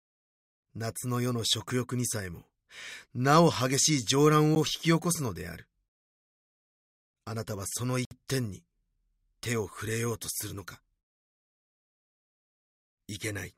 夏の夜の食欲にさえもなお激しい上乱を引き起こすのであるあなたはその一点に手を触れようとするのかいけない